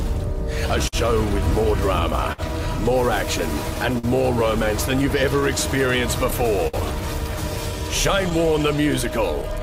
A show with more drama, more action, and more romance than you've ever experienced before. Shane Warne the Musical.